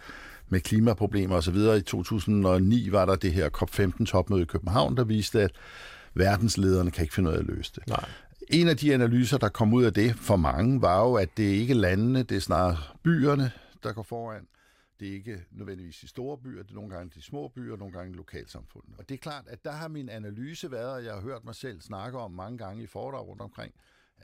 med klimaproblemer osv. I 2009 var der det her COP15-topmøde i København, der viste, at verdenslederne kan ikke finde ud af at løse det. Nej. En af de analyser, der kom ud af det for mange, var jo, at det er ikke landene, det er snarere byerne, der går foran. Det er ikke nødvendigvis de store byer, det er nogle gange de små byer, nogle gange lokalsamfundene. Og det er klart, at der har min analyse været, og jeg har hørt mig selv snakke om mange gange i foredrag rundt omkring,